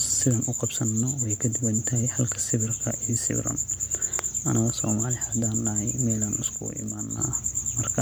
sidan uqabsano way kaduban tahay halka sawirka iyo sawiran, anaga somali hadan nahay Mel ayan iskugu imanaa marka